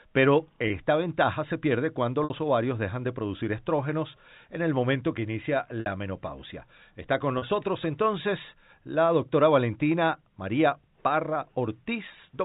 pero esta ventaja se pierde cuando los ovarios dejan de producir estrógenos en el momento que inicia la menopausia. Está con nosotros entonces la doctora Valentina María Parra Ortiz,